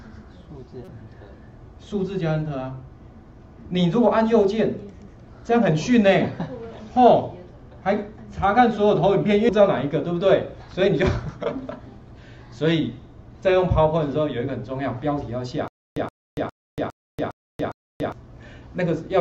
数字数字加安特啊？你如果按右键，这样很迅诶，嚯，还。查看所有投影片，因为知道哪一个，对不对？所以你就，所以在用 PowerPoint 的时候，有一个很重要，标题要下。那个要